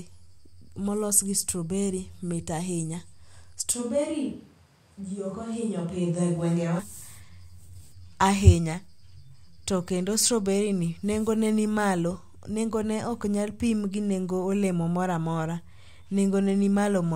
molos gi strawberry mit ahinya. Strawberry ji okohinyo pidho e gwengewa ahinya to kendo strawberry ni nengone ni malo, nengone oknyal pim gi nengo olemo moro amora, nengone ni malo